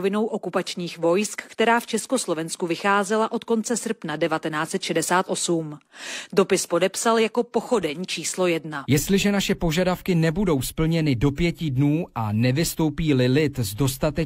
okupačních vojsk, která v Československu vycházela od konce srpna 1968. Dopis podepsal jako pochodeň číslo jedna. Jestliže naše požadavky nebudou splněny do pěti dnů a nevystoupí-li lid s dostatečnou